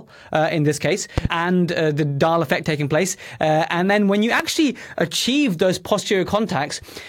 uh, in this case, and uh, the Dahl effect taking place. Uh, and then when you actually achieve those posterior contacts,